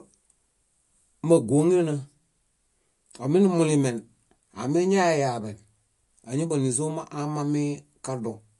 máguoŋena. Ominimulimen, amiñaeyaḃen, áñaḃanizo moamamii kaduŋ.